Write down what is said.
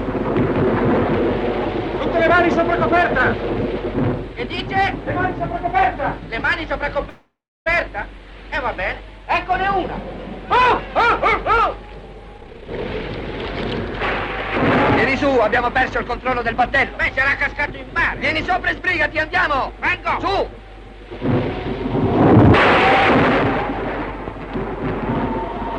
coperta! Che dice? Le mani sopra coperta! Le mani sopra coperta? E eh, va bene, eccone una! Oh, oh, oh, oh! Vieni su, abbiamo perso il controllo del battello! Beh, sarà cascato in mare! Vieni sopra e sbrigati, andiamo! Vengo! Su!